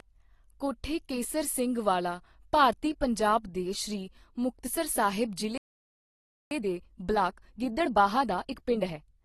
ਕੋਠੇ ਕੇਸਰ ਸਿੰਘ ਵਾਲਾ ਭਾਰਤੀ ਪੰਜਾਬ ਦੇ ਸ੍ਰੀ ਮੁਕਤਸਰ ਸਾਹਿਬ ਜ਼ਿਲ੍ਹੇ ਦੇ ਬਲਾਕ ਗਿੱਦੜਬਾਹਾ ਦਾ ਇੱਕ ਪਿੰਡ ਹੈ।